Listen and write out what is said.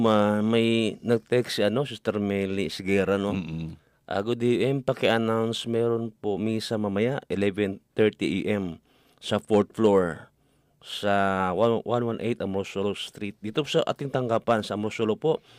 ma, may nag-text ano, Sister Meli Sigera, no? Mm-mm. Uh, good AM, paki-announce meron po misa mamaya, 11.30 AM sa fourth floor sa 118 Amorsolo Street. Dito po sa ating tanggapan sa Amorsolo po,